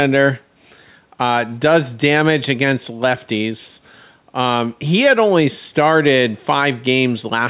defender, uh, does damage against lefties. Um, he had only started five games last